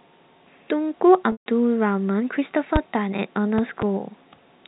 Tunku Abdul Rahman Christopher Tan and Ernest Goh